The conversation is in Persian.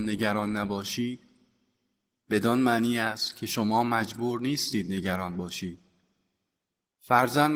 نگران نباشید بدان معنی است که شما مجبور نیستید نگران باشید فرزند